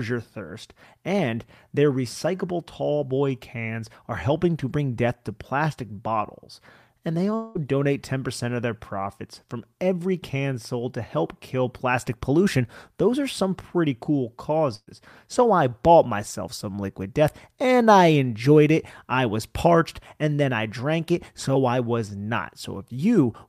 your thirst, and their recyclable tall boy cans are helping to bring death to plastic bottles and they also donate 10% of their profits from every can sold to help kill plastic pollution. Those are some pretty cool causes. So I bought myself some liquid death and I enjoyed it. I was parched and then I drank it, so I was not. So if you